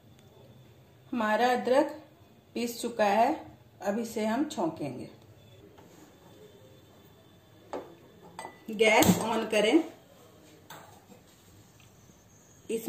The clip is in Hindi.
हमारा अदरक पीस चुका है अब इसे हम छोंकेंगे गैस ऑन करें इसमें